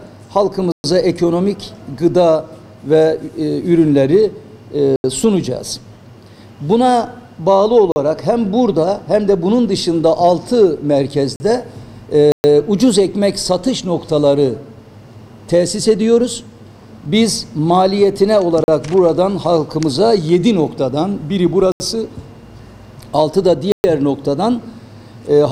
halkımıza ekonomik gıda ve e, ürünleri e, sunacağız. Buna bağlı olarak hem burada hem de bunun dışında altı merkezde e, ucuz ekmek satış noktaları tesis ediyoruz. Biz maliyetine olarak buradan halkımıza yedi noktadan biri burası altı da diğer noktadan e,